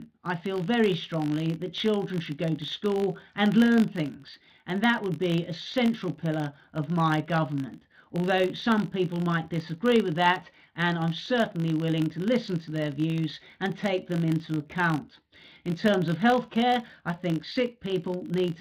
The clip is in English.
I feel very strongly that children should go to school and learn things, and that would be a central pillar of my government. Although some people might disagree with that, and I'm certainly willing to listen to their views and take them into account. In terms of healthcare, I think sick people need to